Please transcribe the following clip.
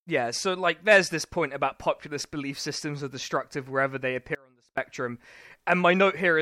yeah, so like there's this point about populist belief systems are destructive wherever they appear spectrum. And my note here